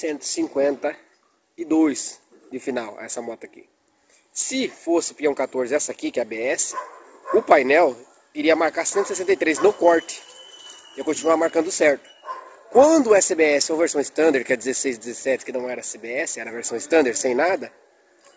152 de final essa moto aqui. Se fosse pião 14 essa aqui, que é a BS, o painel iria marcar 163 no corte. e continuar marcando certo. Quando o SBS ou versão standard, que é 16, 17, que não era CBS, era versão standard, sem nada,